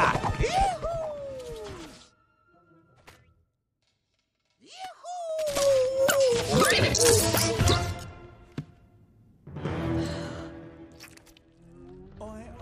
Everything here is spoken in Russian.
Иху! Иху!